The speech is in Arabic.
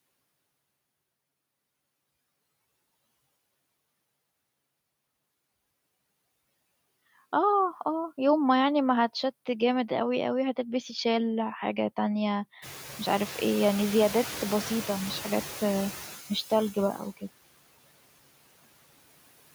اه اه يوم ما يعني ما هتشت جامد قوي قوي هتلبسي شال حاجة تانية مش عارف ايه يعني زيادات بسيطة مش حاجات آه، مش تلج بقى وكده